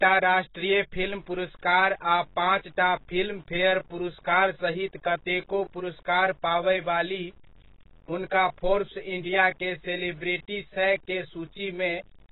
राष्ट्रीय फिल्म पुरस्कार आ पाँचटा फिल्मफेयर पुरस्कार सहित कतेको पुरस्कार पाबयवाली, हुनका फोर्ब्स इण्डिया के सेलिब्रिटी सए के सूचीमे